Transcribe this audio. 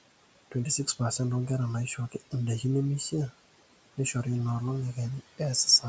26% oonkera naaishooki indaiki nemeishaa neishori inoolong ekenyu eesi